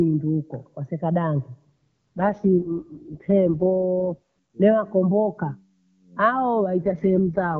ndingi uko kwaseka dangu. Basi i- i- itemboo newakomboka ao waita sehemu zao